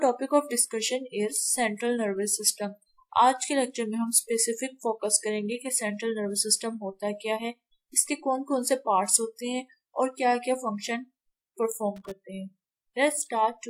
topic of discussion is central nervous system आज के lecture में हम स्पेसिफिक फोकस करेंगे कि सेंट्रल नर्वस सिस्टम होता क्या है इसके कौन कौन से पार्ट्स होते हैं और क्या क्या फंक्शन परफॉर्म करते हैं लेट्स स्टार्ट